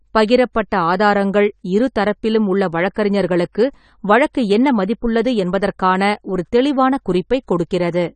பகிரப்பட்ட ஆதாரங்கள் இரு தரப்பிலும் உள்ள வழக்கறிஞர்களுக்கு வழக்கு என்ன மதிப்புள்ளது என்பதற்கான ஒரு தெளிவான குறிப்பைக் கொடுக்கிறது.